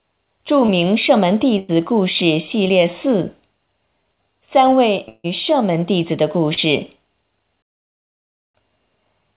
著名射门弟子故事系列四：三位女射门弟子的故事。